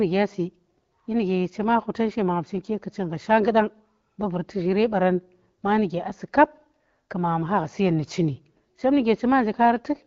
shanggudang mbu vurti zhire baran ma nuge aa si kap ku magham kha gha suyen nu chini, chem nuge chema nje kaari tuk